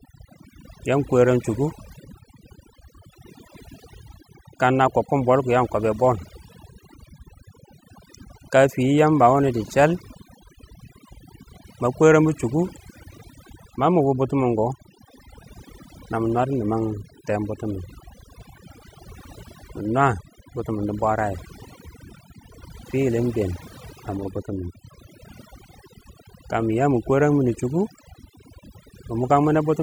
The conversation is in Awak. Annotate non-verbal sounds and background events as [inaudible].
ya ɪng kwerang shuku [noise] kə ɪng na kobkin boll kɪɪn ya ɪng kobe ball. Kashɪ yəmbə wʊnʊ dɪ səal ma kwɛrənbʊ chʊkʊ mə mʊgbʊ bʊtʊmɪn kʊ nə mʊ nwədʊ nɪmən [noise] tɛn bʊtʊmɪn nwa butɔ mɪn [noise] mʊ nwə bʊtʊmɪn dɪ bwərənyɛ [noise] fɪ yɪlɪn ɪnbɛn ə mʊr bʊtʊmɪn [noise] kə mɪyə mɪ kwɛrənyɛ chuku [noise] mɪ mukammine bubmin